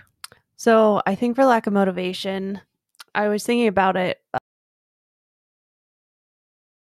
So, I think for lack of motivation, I was thinking about it picking